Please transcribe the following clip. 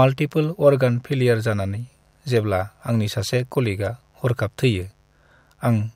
multiple-organ failure जानानै जेब्ला आंनि सासे कलिगआ हरखाब थैयो, आं